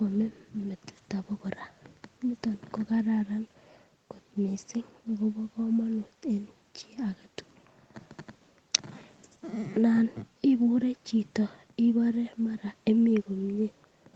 sokwomin metit abakoraa niton ko kararan ko missing akobo komonut en chii agetutul, nan ibure chito ibore mara imii komie